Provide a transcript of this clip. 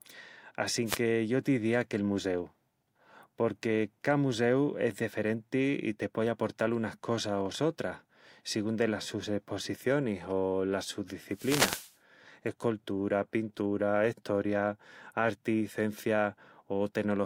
Assinque yo t'izía que'l museu. Porque ca museu es deferenti i te puei aportal unas cosas o sotras sigún delas sus esposicionis o las sus diciplinas (escoltura, pintura, estoria, arti, cencia o tenología).